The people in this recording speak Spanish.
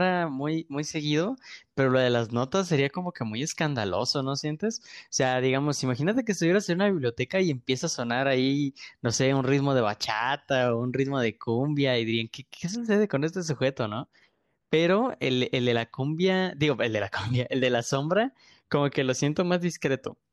muy, muy seguido, pero lo de las notas sería como que muy escandaloso, ¿no sientes? O sea, digamos, imagínate que estuvieras en una biblioteca y empieza a sonar ahí, no sé, un ritmo de bachata o un ritmo de cumbia y dirían, ¿qué, qué sucede con este sujeto, no? Pero el, el de la cumbia, digo, el de la cumbia, el de la sombra, como que lo siento más discreto.